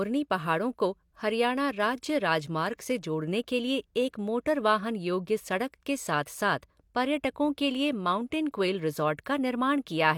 मोरनी पहाड़ों को हरियाणा राज्य राजमार्ग से जोड़ने के लिए एक मोटर वाहन योग्य सड़क के साथ साथ पर्यटकों के लिए माउंटेन क्वेल रिज़ॉर्ट का निर्माण किया